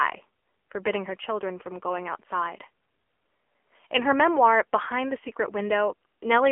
eye, forbidding her children from going outside. In her memoir, Behind the Secret Window, Nellie